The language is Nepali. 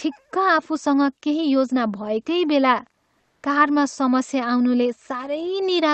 ठिक्क आफूसँग केही योजना भएकै बेला कारमा समस्या आउनुले साह्रै निराश